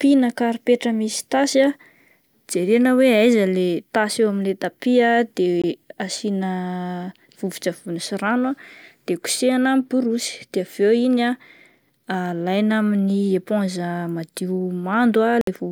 na karipetra misy tasy, jerena hoe aiza le tasy eo amin'ilay tapis ah de asiana ah vovon-tsavony sy rano ah de kosehina amin'ny borosy, de avy eo iny ah alaina amin'ny eponza madio mando ah le